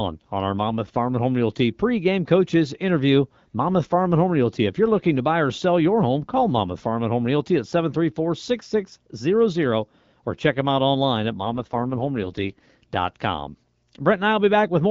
Braun on our Monmouth Farm and Home Realty pregame coaches interview. Monmouth Farm and Home Realty. If you're looking to buy or sell your home, call Monmouth Farm and Home Realty at 734-6600 or check them out online at monmouthfarmandhomerealty.com. Brent and I will be back with more